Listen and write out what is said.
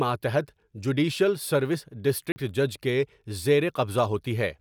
ماتحت judicial service district جج کے زیر قبضہ ہوتی ہے۔